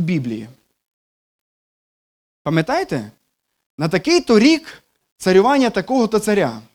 Біблії? Пам'ятаєте? На такий то рік царювання такого-то царя.